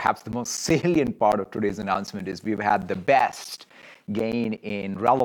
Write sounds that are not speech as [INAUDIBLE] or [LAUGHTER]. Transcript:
perhaps the most [LAUGHS] salient part of today's announcement is we've had the best gain in